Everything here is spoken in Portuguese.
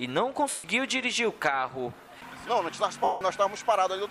e não conseguiu dirigir o carro. Não, nós estávamos parados, nós estávamos parados ali do outro